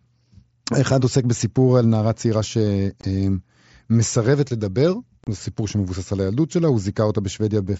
אחד עוסק בסיפור על נערה צעירה שמסרבת אה, לדבר, זה סיפור שמבוסס על הילדות שלה, הוא זיכה אותה בשוודיה